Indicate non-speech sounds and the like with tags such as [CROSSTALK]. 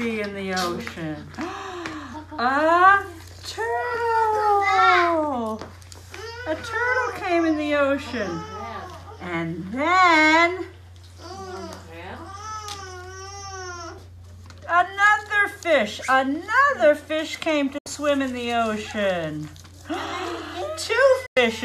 in the ocean? [GASPS] A turtle. A turtle came in the ocean. And then another fish, another fish came to swim in the ocean. [GASPS] Two fish